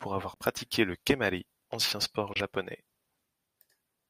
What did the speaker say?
pour avoir pratiqué le kemari, ancien sport japonais.